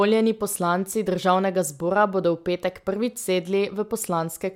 poslanci državnega zbora bodo v petek prvič sedli v poslanske